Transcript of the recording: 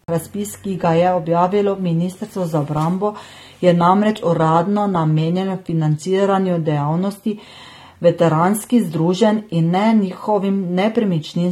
Razpis, ki ga je objavilo ministrstvo za obrambo, je namreč uradno namenjen financiranju dejavnosti veteranskih združenj in ne njihovim nepremičninskim